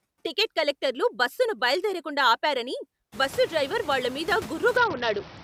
Ticket కలెక్టర్లు బస్సును బయలుదేరకుండా ఆపారని బస్సు డ్రైవర్ వాళ్ళ మీద గుర్రుగా ఉన్నాడు.